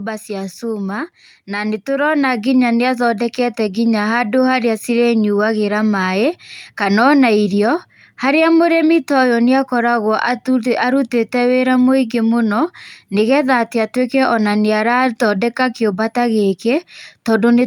cia cuma, na nitũrona nginya nĩathondekete nginya handũ harĩa cirĩnyuagĩra maĩ, kanona irio, harĩa mũrĩmi toyũ nĩakoragwo atuthĩ arutĩte wĩra mũingĩ mũno, nĩ getha atĩ atwĩke ona nĩarathondeka kĩũmba ta gĩkĩ, tondũ